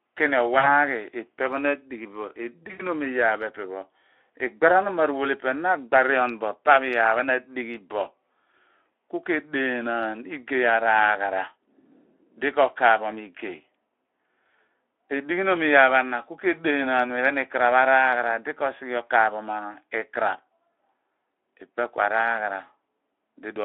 kini owaghi ipe pho na adighi bo edighinom iyaar pho epe pho, igbaranom aruwol ipe na agbar ion bu pa pho iyaar pho na adighi bo ku ke edenaan igay araghara di ko kaaph ghan mo igay edighinom iyaar pho ana ku ke deenaan mo iphen ikaraph araaghara di ko sighe okaaphom ikaraph ipe ku araghaara di iduon